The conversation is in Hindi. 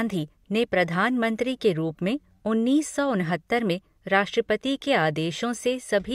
गांधी, ने प्रधान मंत्री के रूप में उन्नीस सौ उनहत्तर में राष्ट्रपति के आदेश से सभी